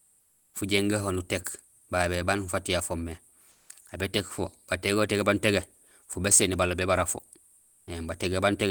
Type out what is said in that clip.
fujingého nutéék babé baan fatiha foomé, aw bétéék fo batégé ho tégé baan utégé, fo béséni balobé bara fo éém batégé baan utégémé